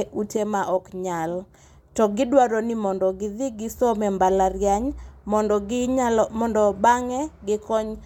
ute ma ok nyal, to gidwaro ni mondo gidhi gisom e mbalariany, mondo ginyalo, mondo bangé gikony